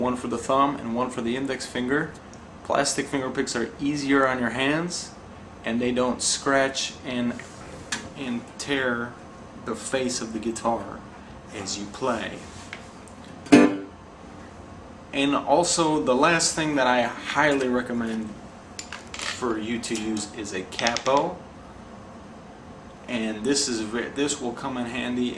one for the thumb and one for the index finger. Plastic finger picks are easier on your hands and they don't scratch and, and tear the face of the guitar as you play. And also the last thing that I highly recommend for you to use is a capo and this is this will come in handy